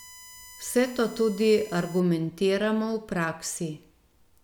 Vse to tudi argumentiramo v praksi.